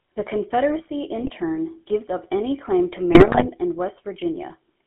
The Confederacy, in turn, gives up any claim to Maryland and West Virginia.